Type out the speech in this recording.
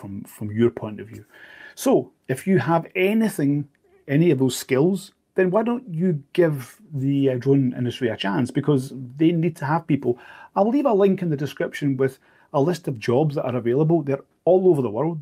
from, from your point of view. So if you have anything, any of those skills, then why don't you give the uh, drone industry a chance? Because they need to have people. I'll leave a link in the description with a list of jobs that are available. They're all over the world.